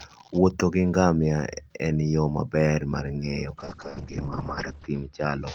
wuotho gi ngamia en yo maber mar ng'eyo kaka ngima mar thim chalo.